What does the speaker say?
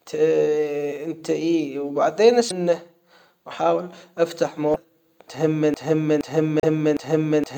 انت انت ايه وبعدين نسمع منه وأحاول افتح تهمنا ممتع